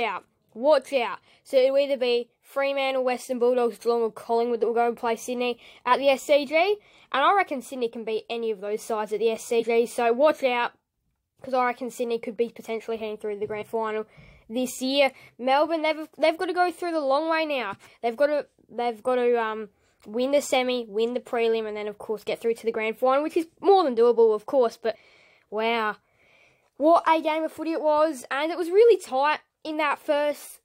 out. Watch out. So it'll either be Fremantle, Western Bulldogs, Geelong or Collingwood that will go and play Sydney at the SCG. And I reckon Sydney can beat any of those sides at the SCG, so watch out because I reckon Sydney could be potentially heading through the grand final this year. Melbourne they've they've got to go through the long way now. They've got to they've got to um, win the semi, win the prelim, and then of course get through to the grand final, which is more than doable, of course. But wow, what a game of footy it was, and it was really tight in that first